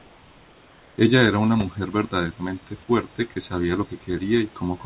Ella era una mujer verdaderamente fuerte que sabía lo que quería y cómo